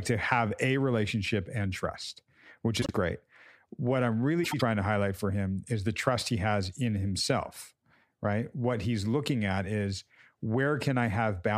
to have a relationship and trust, which is great. What I'm really trying to highlight for him is the trust he has in himself, right? What he's looking at is where can I have